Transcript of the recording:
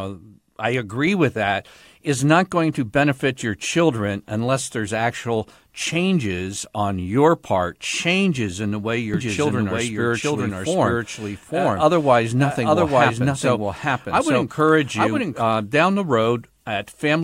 know, I agree with that is not going to benefit your children unless there's actual changes on your part, changes in the way your children are spiritually formed. Uh, otherwise, nothing will happen. So, I would encourage you uh, down the road at